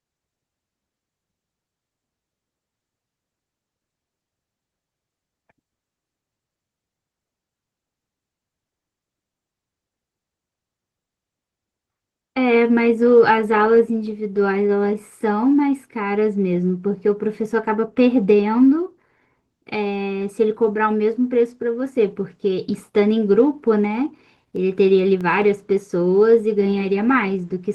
É, mas o- as aulas individuais, elas são mais caras mesmo, porque o professor acaba perdendo é, se ele cobrar o mesmo preço para você, porque estando em grupo, né, ele teria ali várias pessoas e ganharia mais do que